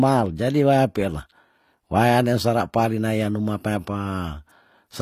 mal jadi wea pe la waya ne sera palina waya numa peape